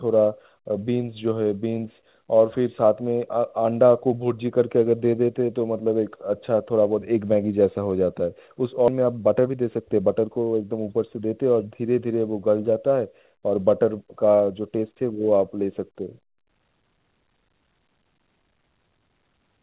थोड़ा बीन्स जो है बीन्स और फिर साथ में अ- अंडा को भुर्जी करके अगर दे देते हैं तो मतलब एक अच्छा थोड़ा बहुत एक मैगी जैसा हो जाता है उस और में आप बटर भी दे सकते हैं बटर को एकदम ऊपर से देते हैं और धीरे धीरे वो गल जाता है और बटर का जो टेस्ट है वो आप ले सकते हो